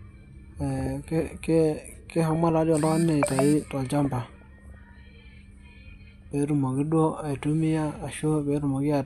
ee kee keshomo taa dii oltung'ani aitai tolchamba peetumoki duo aitumia ashu peetumoki